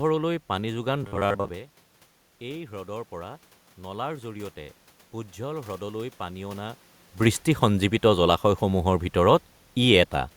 চহৰলৈ পানী যোগান ধৰাৰ বাবে এই হ্ৰদৰ পৰা নলাৰ জৰিয়তে পুঝল হ্ৰদলৈ পানী অনা বৃষ্টি-সঞ্জীৱিত জলাশয়সমূহৰ ভিতৰত ই এটা।